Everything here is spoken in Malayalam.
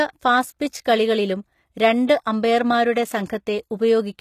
ഫാസ്റ്റ്പിച്ച് കളികളിലും രണ്ട് അമ്പയർമാരുടെ സംഘത്തെ ഉപയോഗിക്കുന്നു.